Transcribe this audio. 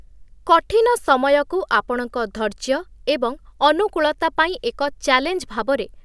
କଠିନ ସମୟକୁ ଆପଣଙ୍କ ଧୈର୍ଯ୍ୟ ଏବଂ ଅନୁକୂଳତା ପାଇଁ ଏକ ଚ୍ୟାଲେଞ୍ଜ ଭାବରେ